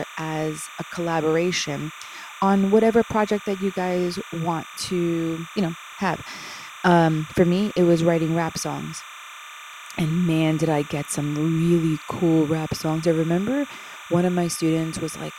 as a collaboration on whatever project that you guys want to, you know, have. Um, for me, it was writing rap songs and man did i get some really cool rap songs i remember one of my students was like